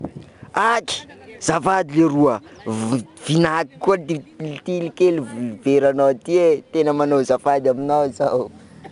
Haky! Zafady leroa a v- vinaky koa ty lik- likely veranao tena manao azafady aminao zaho.